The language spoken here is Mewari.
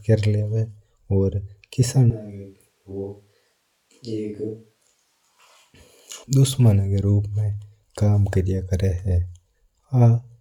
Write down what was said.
कर लेवा